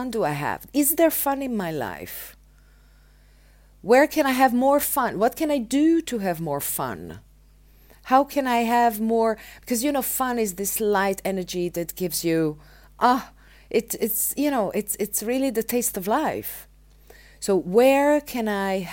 do I have? Is there fun in my life? Where can I have more fun? What can I do to have more fun? How can I have more? Because you know, fun is this light energy that gives you ah, it, it's you know, it's it's really the taste of life so, where can I